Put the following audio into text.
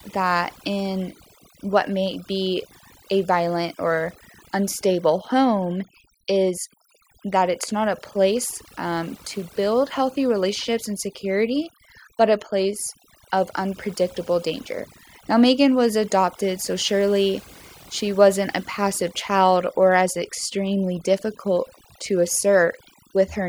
that in what may be a violent or unstable home is that it's not a place um, to build healthy relationships and security, but a place of unpredictable danger. Now, Megan was adopted, so surely she wasn't a passive child or as extremely difficult to assert with her